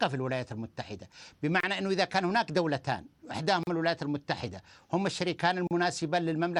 في الولايات المتحدة بمعنى أنه إذا كان هناك دولتان إحداهما الولايات المتحدة هم الشريكان المناسبان للمملكة